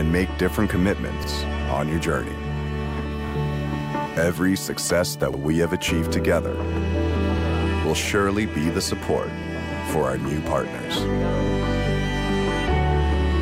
and make different commitments on your journey. Every success that we have achieved together will surely be the support for our new partners.